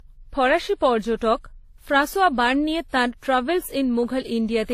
ফরাসি পর্যটক François Bernier তাঁর ট্র্যাভেলস ইন মুঘল ইণ্ডিয়াতে